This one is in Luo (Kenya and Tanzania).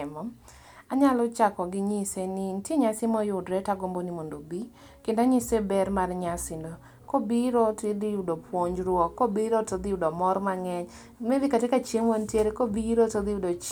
temo, anyalo chako gi nyise ni nitie nyasi moyudre to agombo mondo obi, kendo anyise ber mar nyasino. Kobiro to idhi yudo puonjruok, kobiro to dhi yudo mor mangeny, maybe kata ka chiemo nitie, kobiro todhi yudo